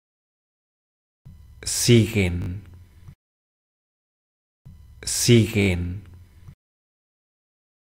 siguen, siguen.